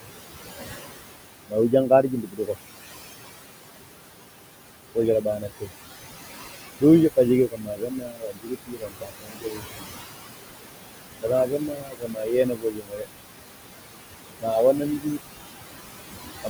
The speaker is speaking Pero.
ma we shikka arjin ti fuɗuko fooje ta ɓaana te dooji ka sheket kama penna kan sheketii kpaatu arshau ti fudƙo ka ma penna kama yeena foojemmo, ma wanna min shinu